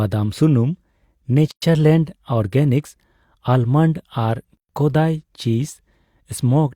ᱵᱟᱫᱟᱢ ᱥᱩᱱᱩᱢ, natureland organics almond, ᱟᱨ ᱠᱳᱫᱟᱭ ᱪᱤᱤᱥ ᱥᱢᱳᱠᱚᱰ